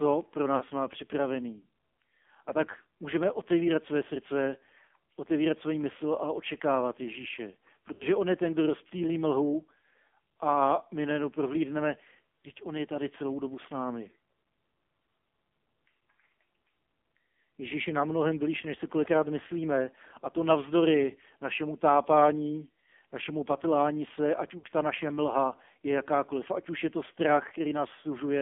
co pro nás má připravený. A tak můžeme otevírat své srdce, otevírat svůj mysl a očekávat Ježíše. Protože on je ten, kdo rozptýlí mlhu a my najednou prohlídneme, když on je tady celou dobu s námi. Ježíš je nám mnohem blíž, než se kolikrát myslíme, a to navzdory našemu tápání, našemu patlání se, ať už ta naše mlha je jakákoliv, ať už je to strach, který nás sužuje,